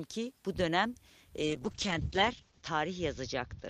ki bu dönem e, bu kentler tarih yazacaktır.